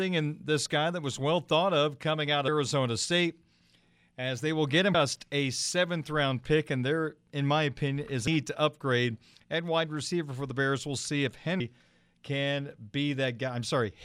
in this guy that was well thought of coming out of Arizona State, as they will get him just a seventh round pick. And there, in my opinion, is need to upgrade at wide receiver for the Bears. We'll see if Henry can be that guy. I'm sorry,